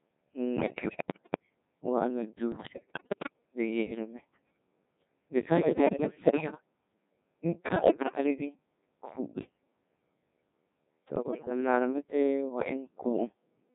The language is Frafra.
ŋmɛkɛ wa'am na duuse di yeseri mɛ. Di san le dɛna la sɛla n ka'ɛ ga'arɛ bini ku'e, ti, la nari mɛ ti fu iŋɛ ko'om